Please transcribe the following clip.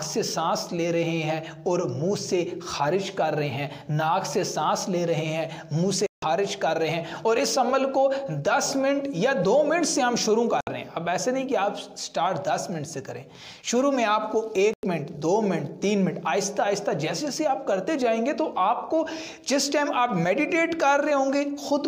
से सांस ले रहे हैं और मुंह से खारिज कर रहे हैं नाक से सांस ले रहे हैं मुंह से खारिज कर रहे हैं और इस अमल को 10 मिनट या 2 मिनट से हम शुरू कर रहे हैं अब ऐसे नहीं कि आप स्टार्ट दस मिनट से करें शुरू में आपको एक मिनट दो मिनट तीन मिनट आहिस्ता आहिस्ता जैसे जैसे आप करते जाएंगे तो आप आपको जिस टाइम आप मेडिटेट कर रहे होंगे खुद